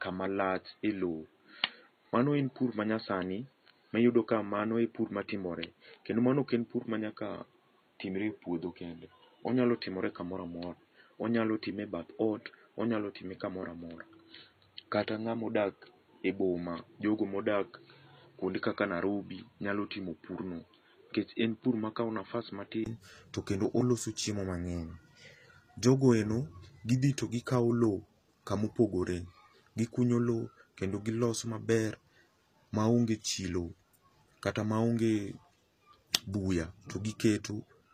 kama lach elowo. Mano en pur manyasani miyudo ka mano e pur matimore. Kendo mano ok en pur manyaka timore e puodho kende, onyalo timore kamoro amora. Wanyalo time ebath ot, wanyalo time kamoro amora. Kata ng'ama odak e boma, jogo modak kuonde kaka Nairobi nyalo timo pur no, kech en pur makawo nafas matin to kendo oloso chiemo mang'eny. Jogo endo gidhi to gikawo lowo kama opogore, gikunyo lowo, kendo giloso maber maonge chilo kata maonge buya to giketo